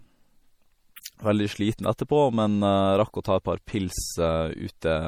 Veldig sliten etterpå, men jeg rakk å ta et par pils ute